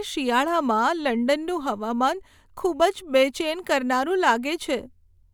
શિયાળામાં લંડનનું હવામાન ખૂબ જ બેચેન કરનારું લાગે છે.